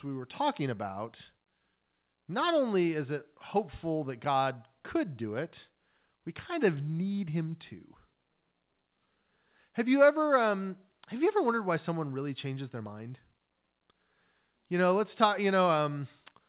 we were talking about, not only is it hopeful that God could do it, we kind of need him to. Have you ever um, have you ever wondered why someone really changes their mind? You know, let's talk, you know, um,